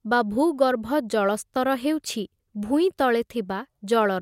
ବା ଭୂଗର୍ଭ ଜଳସ୍ତର ହେଉଛି ଭୂଇଁତଳେ ଥିବା ଜଳର